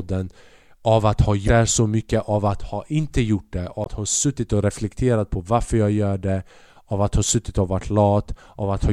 podden av att ha gjort det här så mycket, av att ha inte gjort det, av att ha suttit och reflekterat på varför jag gör det, av att ha suttit och varit lat, av att ha